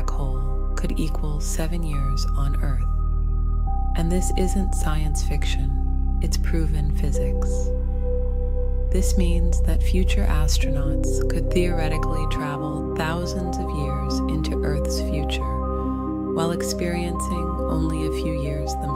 hole could equal seven years on Earth. And this isn't science fiction, it's proven physics. This means that future astronauts could theoretically travel thousands of years into Earth's future while experiencing only a few years